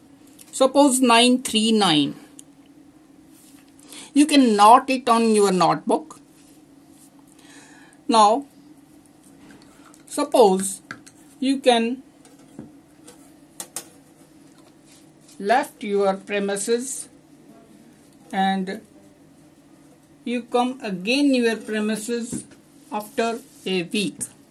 suppose 939. You can note it on your notebook. Now suppose you can left your premises and you come again your premises after a week.